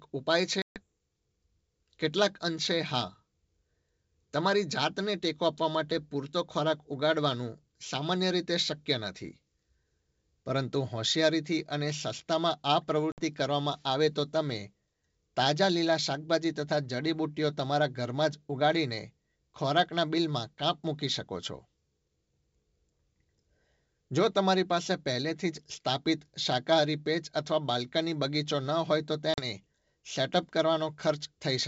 ઉપાય છે કેટલાક અંશે હા તમારી જાતને ટેકો આપવા માટે પૂરતો ખોરાક ઉગાડવાનું સામાન્ય રીતે શક્ય નથી પરંતુ હોશિયારીથી અને સસ્તામાં આ પ્રવૃત્તિ કરવામાં આવે તો તમે તાજા લીલા શાકભાજી તથા જડીબુટ્ટીઓ તમારા ઘરમાં જ ઉગાડીને ખોરાકના બિલમાં કાપ મૂકી શકો છો જો તમારી પાસે પહેલેથી જ સ્થાપિત શાકાહારી પેચ અથવા બાલ્કની બગીચો ન હોય તો તેને સેટઅપ કરવાનો ખર્ચ થઈ